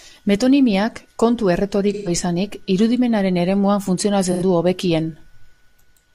Metonimiak, kontu erretorikoa izanik, irudimenaren eremuan funtzionatzen du hobekien.